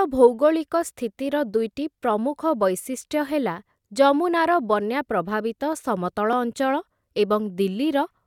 ଭୌଗୋଳିକ ସ୍ଥିତିର ଦୁଇଟି ପ୍ରମୁଖ ବୈଶିଷ୍ଟ୍ୟ ହେଲା, ଯମୁନାର ବନ୍ୟା ପ୍ରଭାବିତ ସମତଳ ଅଞ୍ଚଳ ଏବଂ ଦିଲ୍ଲୀର